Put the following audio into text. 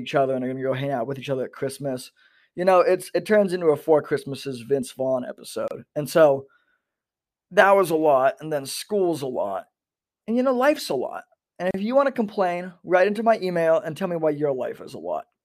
each other and are gonna go hang out with each other at Christmas. You know, it's it turns into a four Christmases Vince Vaughn episode. And so that was a lot, and then school's a lot. And you know, life's a lot. And if you want to complain, write into my email and tell me why your life is a lot.